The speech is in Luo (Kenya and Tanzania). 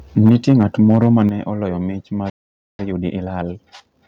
Nitie ng'at moro ma ne oloyo mich mar yudi ilal.